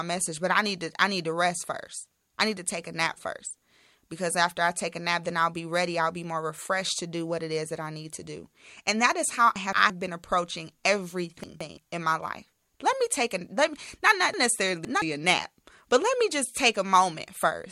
message, but I need to I need to rest first. I need to take a nap first. Because after I take a nap, then I'll be ready. I'll be more refreshed to do what it is that I need to do. And that is how I have been approaching everything in my life. Let me take a let me, not, not not necessarily a nap, but let me just take a moment first